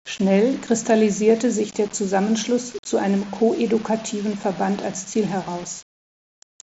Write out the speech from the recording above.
Schnell kristallisierte sich der Zusammenschluss zu einem koedukativen Verband als Ziel heraus.